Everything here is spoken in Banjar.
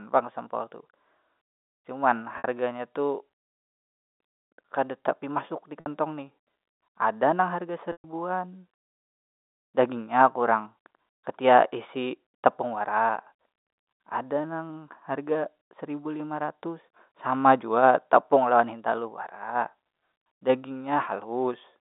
pang sempol tu cuman harganya tu kada tapi masuk di kantong nih ada nang harga seribuan dagingnya kurang katiya isi tepung wara ada nang harga seribu lima ratus sama jua tepung lawan hintalu wara dagingnya halus